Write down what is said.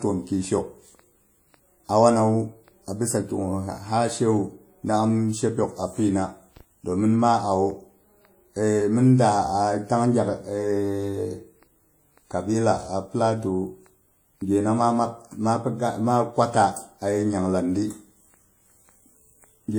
təomki shoh. Awanawu, abisa kigu ha shewa ni am shepyok a pyina. Domin maa awa min daa a tang gyak kabila a platowu, gyena ma mab, maa kwata aye nyang landi,